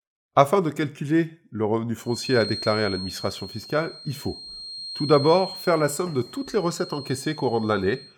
Afin de calculer le revenu foncier à déclarer à l'administration fiscale, il faut tout d'abord, faire la somme de toutes les recettes encaissées courant de l'année,